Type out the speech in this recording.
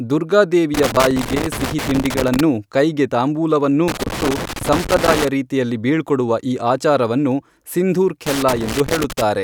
ದುರ್ಗಾದೇವಿಯ ಬಾಯಿಗೆ ಸಿಹಿ ತಿಂಡಿಗಳನ್ನೂ ಕೈಗೆ ತಾಂಬೂಲವನ್ನೂ ಕೊಟ್ಟು ಸಂಪ್ರದಾಯ ರೀತಿಯಲ್ಲಿ ಬೀಳ್ಕೊಡುವ ಈ ಆಚಾರವನ್ನು ಸಿಂಧೂರ್‌ ಖೆಲ್ಲಾ ಎಂದು ಹೇಳುತ್ತಾರೆ